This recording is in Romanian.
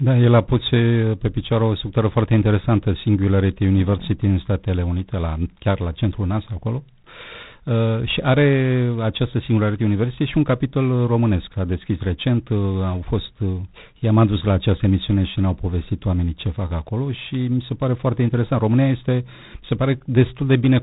Da, el a pus pe picioare o structură foarte interesantă, Singularity University în Statele Unite, la, chiar la centrul NASA acolo, Uh, și are această Singularity University și un capitol românesc. S-a deschis recent, uh, au fost, uh, i-am adus la această emisiune și ne-au povestit oamenii ce fac acolo și mi se pare foarte interesant. România este, mi se pare, destul de bine